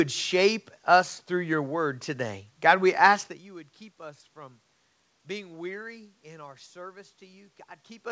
would shape us through your word today. God, we ask that you would keep us from being weary in our service to you. God, keep